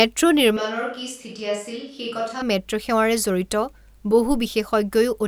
metro নিৰ্মাণৰ কি স্থিতি আছিল সেই কথা মেট্ৰোসেৱাৰে জড়িত বহু বিশেষজ্ঞয়ো